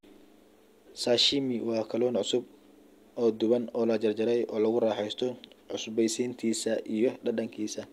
Sashimi waa kalluun cusub oo dhuuban oo la jarjaray, oo lagu raaxaysto cusbayntiisa iyo dhadhankiisa.